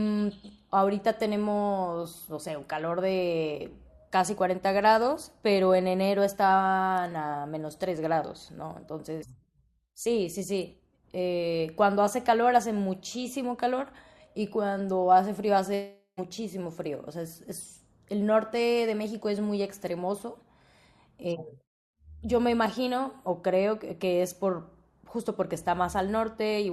mmm, ahorita tenemos, no sé, un calor de casi 40 grados, pero en enero estaban a menos 3 grados, ¿no? Entonces, sí, sí, sí. Eh, cuando hace calor, hace muchísimo calor y cuando hace frío, hace muchísimo frío. O sea, es, es- el norte de México es muy extremoso. eh, yo me imagino o creo que, que es por justo porque está más al norte,